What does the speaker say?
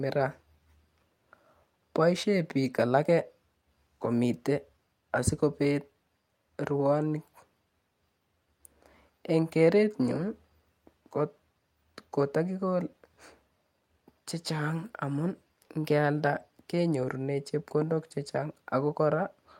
miraa. Boisien biik alake komite asikobeet ruoni. Eng keret nyun kota kekole chechang amun ngealda kenyorunen chepkondok chechang aku kora,